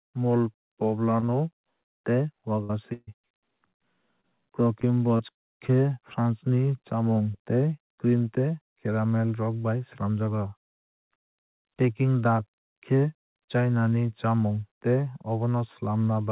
mole poblano tei wagashi. Croquembouche khe france ni chamung tei cream tei caramel rok bai swlamjago. Peking duck khe china ni chamung tei obono swlamna